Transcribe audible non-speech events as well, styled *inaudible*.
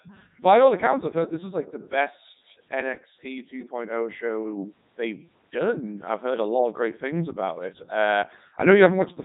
*laughs* by all accounts I've heard this is like the best NXT 2.0 show they've done. I've heard a lot of great things about it. Uh I know you haven't watched the